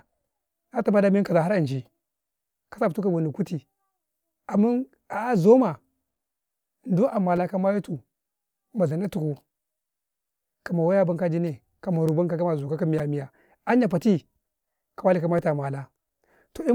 ma ta ma ai kaza har an ca'ika sabni ka kutu. amman a'aah zo ma doa mala maye ye tu na zan natu ku, kama waye men ka jane ka maru man ka zabe azu kai, ka miya-miya, anya fati ka wali ka mai ta a malaa, toh